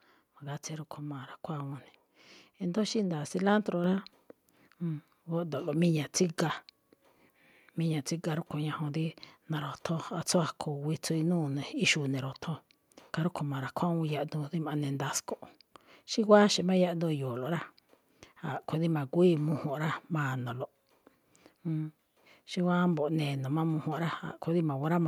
nagátse̱ rúkho̱ ma̱ra̱khuáa awúun ne̱. E̱ndo̱ó xí nda̱a̱ cilantro rá, gúꞌdo̱ꞌlo̱ꞌ miña̱ tsíga, míñaꞌ tsíga rúꞌkho̱ ñajuun dí ma̱ro̱thon atsú, akho̱, witsu inúu ne̱, ixu̱u̱ ne̱ ro̱tho̱n, khaa rúꞌkho̱ ma̱ra̱khuáa awúun yaꞌduun dí ma̱ꞌne ndasko̱ꞌ. Xí guáxe̱ má yaꞌduun i̱yo̱o̱lo̱ꞌ rá, a̱ꞌkhue̱n dí ma̱gúwíi mujunꞌ rá, ma̱no̱lo̱ꞌ. xí wámbo̱ꞌ ne̱no̱ má mujunꞌ rá, a̱ꞌkho̱ rí ma̱gruáma